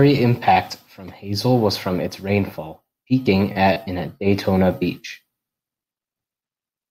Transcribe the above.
impact from Hazel was from its rainfall, peaking at in Daytona Beach.